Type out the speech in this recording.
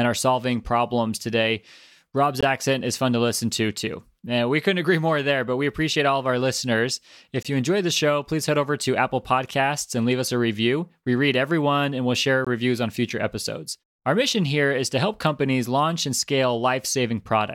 are solving problems today. Rob's accent is fun to listen to, too. And we couldn't agree more there, but we appreciate all of our listeners. If you enjoyed the show, please head over to Apple Podcasts and leave us a review. We read everyone and we'll share reviews on future episodes. Our mission here is to help companies launch and scale life saving products.